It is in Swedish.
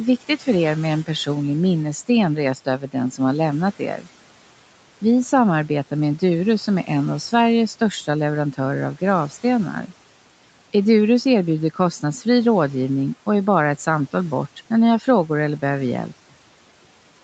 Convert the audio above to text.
viktigt för er med en personlig minnessten rest över den som har lämnat er? Vi samarbetar med Durus som är en av Sveriges största leverantörer av gravstenar. Edurus erbjuder kostnadsfri rådgivning och är bara ett samtal bort när ni har frågor eller behöver hjälp.